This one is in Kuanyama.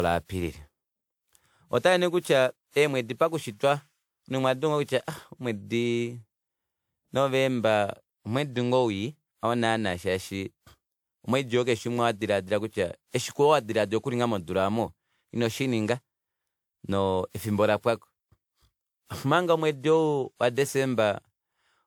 la april ohotale nee kutya eemwedi pakushitwa omunhu umwe ohatongo nee kutya omwedi november omwedi ngoo wii ha naana shaashi omwedi oo keshe umwe hadi laadila kutya osho kwali wadilaadila okuninga modula aamo inoshininga noo efimbo olapwako omanga omwedi ou wa december